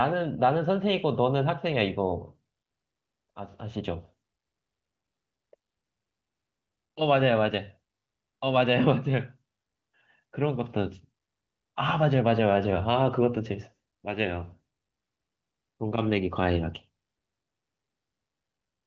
나는 나는 선생이고 너는 학생이야 이거 아, 아시죠? 어 맞아요 맞아요 어 맞아요 맞아요 그런 것도 아 맞아요 맞아요 맞아요 아 그것도 재밌었어요 맞아요 공감내기 과일하기